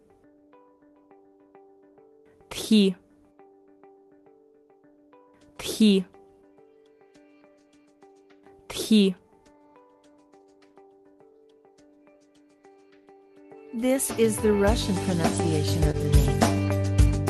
Тхи. Тхи. Тхи. This is the Russian pronunciation of the name.